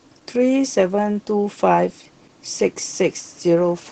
three seven two five six six zero four